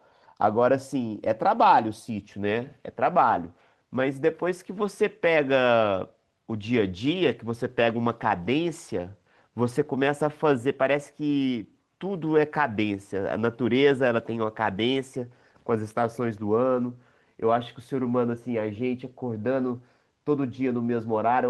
Agora sim, é trabalho o sítio, né? É trabalho. Mas depois que você pega o dia a dia, que você pega uma cadência, você começa a fazer, parece que tudo é cadência. A natureza, ela tem uma cadência com as estações do ano. Eu acho que o ser humano, assim, a gente acordando todo dia no mesmo horário, eu